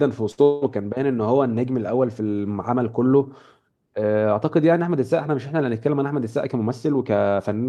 في وسطهم وكان باين ان هو النجم الاول في العمل كله آه، اعتقد يعني احمد السقا احنا مش احنا اللي هنتكلم عن احمد السقا كممثل وكفنان